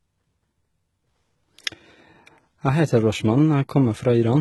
Jeg heter Rozhman, jeg kommer fra Iran.